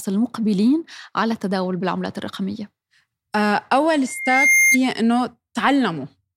المقبلين على التداول بالعملات الرقميه؟ آه، اول ستيب هي انه تعلموا